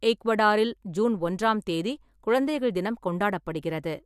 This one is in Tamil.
ஈக்வடாரில், ஜூன் ஒன்றாம் தேதி குழந்தைகள் தினம் கொண்டாடப்படுகிறது.